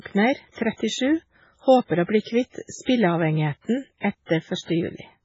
Aukner (37) håper å bli kvitt spilleavhengigheten etter 1. juli.